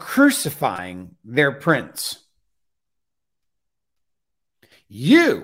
crucifying their prince. You,